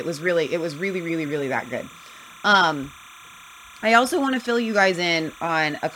it was really it was really really really that good. Um I also want to fill you guys in on a